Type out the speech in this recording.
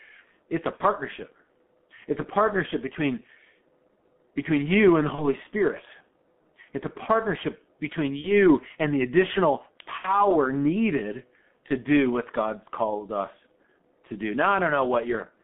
it's a partnership. It's a partnership between between you and the Holy Spirit. It's a partnership between you and the additional power needed to do what God's called us to do. Now, I don't know what your